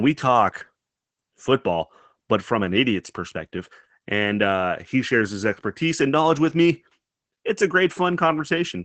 we talk football, but from an idiot's perspective. And uh, he shares his expertise and knowledge with me. It's a great, fun conversation,